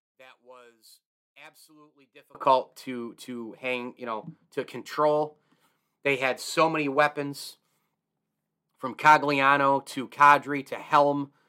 that was absolutely difficult to to hang, you know, to control. They had so many weapons from Cogliano to Kadri to Helm